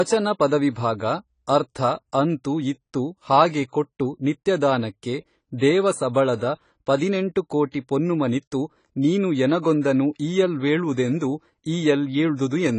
ವಚನ ಪದವಿಭಾಗ ಅರ್ಥ ಅಂತು ಇತ್ತು ಹಾಗೆ ಕೊಟ್ಟು ನಿತ್ಯದಾನಕ್ಕೆ ದೇವ ಸಬಳದ ಪದಿನೆಂಟು ಕೋಟಿ ಪೊನ್ನುಮನಿತ್ತು ನೀನು ಎನಗೊಂದನು ಈಯಲ್ವೇೞ್ದುದೆಂದು ಈಯಲ್ ಏೞ್ದುದು